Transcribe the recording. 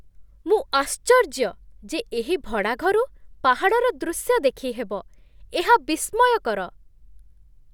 ମୁଁ ଆଶ୍ଚର୍ଯ୍ୟ ଯେ ଏହି ଭଡ଼ା ଘରୁ ପାହାଡ଼ର ଦୃଶ୍ୟ ଦେଖିହେବ । ଏହା ବିସ୍ମୟକର!